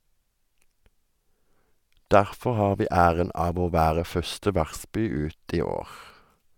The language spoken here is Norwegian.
Derfor har vi æren av å være første vertsby ut i år.